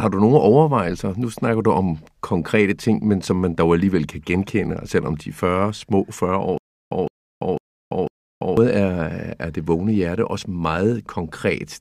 har du nogle overvejelser? Nu snakker du om konkrete ting, men som man dog alligevel kan genkende, selvom de 40, små 40 år måde er, er det vågne hjerte også meget konkret.